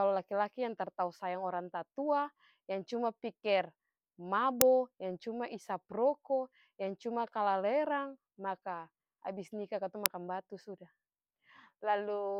kalu laki-laki yang tar tau sayang orang tatua yang cuma pikir mabo, yang cuma isap roko, yang cuma kalelerang maka abis nika katong makan batu suda, lalu